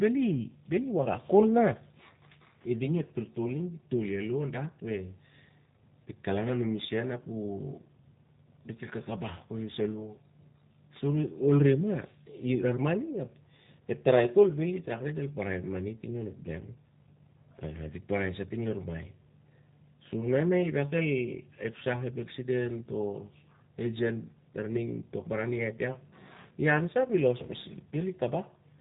bel i wakak kol na i ding ep toltol ning de tol i alo on dat. Pitkalang anumi sen, ap de kel kakabah kol u salo. Bel dat rak dat el parai ep mani ting lon ep bank, dat el parai sa ting lo rumai. Ep sah, ep eksiden o ep baran lar ning na, lai yapyap, i an sa api los pasi.